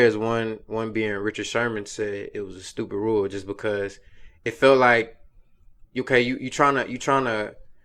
one one being Richard Sherman, said it was a stupid rule just because it felt like okay, you you trying to you trying to